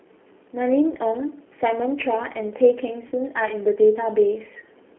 Mylene Ong Simon Chua and Tay Kheng Soon are in the database